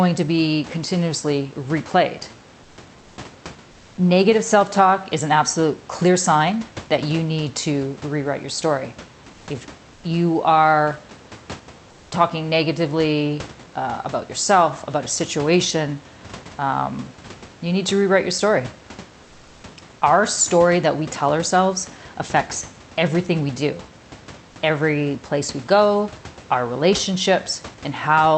going to be continuously replayed. Negative self talk is an absolute clear sign that you need to rewrite your story. If you are talking negatively uh, about yourself, about a situation, um, you need to rewrite your story. Our story that we tell ourselves affects everything we do every place we go, our relationships, and how